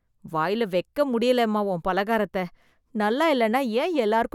வாயில வைக்க முடியலம்மா உன் பலகாரத்த, நல்லா இல்லேன்னா ஏன் எல்லாருக்கும்